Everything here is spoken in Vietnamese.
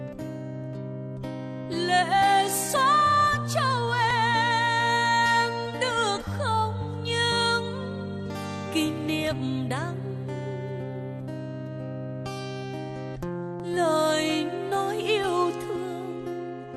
lễ hiệp đắng lời nói yêu thương